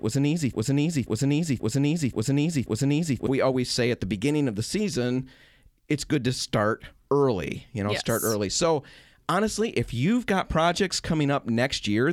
we always say at the beginning of the season, it's good to start early, you know, yes. start early. So, honestly, if you've got projects coming up next year